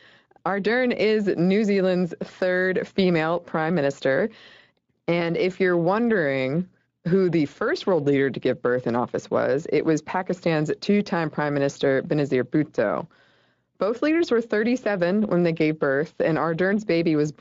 Ardern is New Zealand's third female prime minister. And if you're wondering who the first world leader to give birth in office was, it was Pakistan's two time prime minister, Benazir Bhutto. Both leaders were 37 when they gave birth, and Ardern's baby was